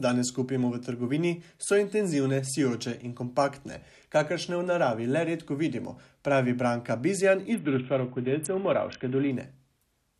danes kupimo v trgovini, so intenzivne, sijoče in kompaktne, kakršne v naravi le redko vidimo, pravi Branka Bizjan iz Društva rokodelcev Moravške doline.